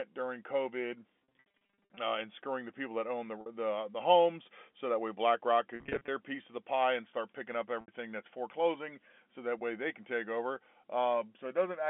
during COVID uh, and screwing the people that own the, the the homes, so that way BlackRock could get their piece of the pie and start picking up everything that's foreclosing, so that way they can take over. Um, so it doesn't